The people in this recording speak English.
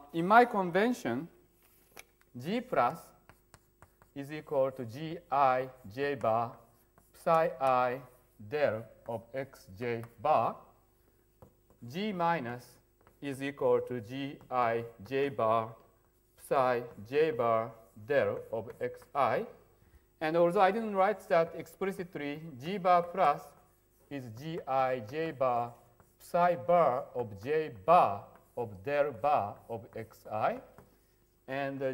in my convention, G plus is equal to G i j bar psi i del of x j bar. G minus is equal to G i j bar psi j bar del of x i. And although I didn't write that explicitly, G bar plus is gij bar psi bar of j bar of del bar of xi. And uh,